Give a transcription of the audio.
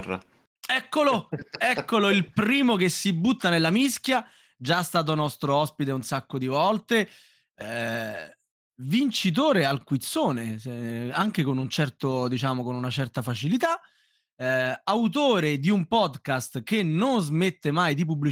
Eccolo, eccolo il primo che si butta nella mischia, già stato nostro ospite un sacco di volte, eh, vincitore al quizzone, eh, anche con un certo, diciamo, con una certa facilità, eh, autore di un podcast che non smette mai di